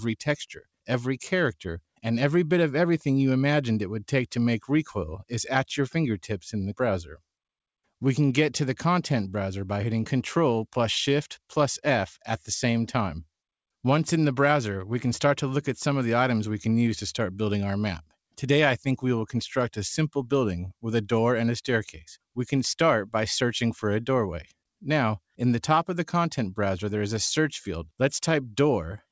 texture, every character, and every bit of everything you imagined it would take to make Rekoil is at your fingertips in the browser. We can get to the content browser by hitting Ctrl plus Shift plus F at the same time. Once in the browser, we can start to look at some of the items we can use to start building our map. Today, I think we will construct a simple building with a door and a staircase. We can start by searching for a doorway. Now, in the top of the content browser, there is a search field. Let's type door,